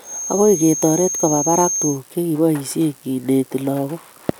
Agoi getoret koba barak tuguk chekiboishen keneti lagook